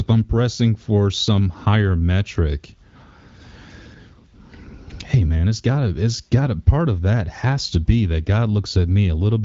if I'm pressing for some higher metric, hey man, it's gotta, it's gotta, part of that has to be that God looks at me a little